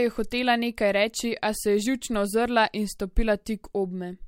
je hotela nekaj reči, a se je živčno ozrla in stopila tik obme.